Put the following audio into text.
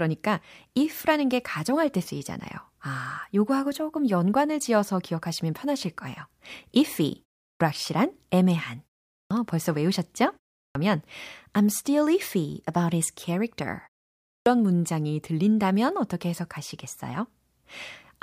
그러니까 if라는 게 가정할 때 쓰이잖아요. 아, 요거하고 조금 연관을 지어서 기억하시면 편하실 거예요. ify, f 불확실한, 애매한. 어, 벌써 외우셨죠? 그러면 I'm still iffy about his character. 이런 문장이 들린다면 어떻게 해석하시겠어요?